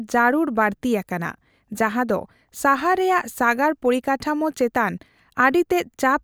ᱡᱟᱹᱨᱩᱲ ᱵᱟᱹᱲᱛᱤ ᱟᱠᱟᱱᱟ, ᱡᱟᱦᱟᱸ ᱫᱚ ᱥᱟᱦᱟᱨ ᱨᱮᱭᱟᱜ ᱥᱟᱜᱟᱲ ᱯᱚᱨᱤᱠᱟᱴᱷᱟᱢᱳ ᱪᱮᱛᱟᱱ ᱟᱹᱰᱤ ᱛᱮᱫ ᱪᱟᱯ